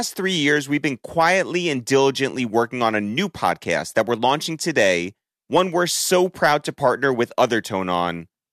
three years, we've been quietly and diligently working on a new podcast that we're launching today, one we're so proud to partner with Other Tone on,